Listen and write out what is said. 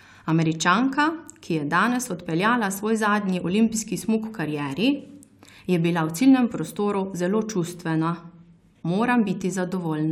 Američanka, ki je danes odpeljala svoj zadnji olimpijski smuk v karieri, je bila v ciljnem prostoru zelo čustvena: "Moram biti zadovoljna.